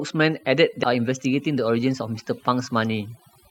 spokesman added that investigating the origins of Mister Pang's money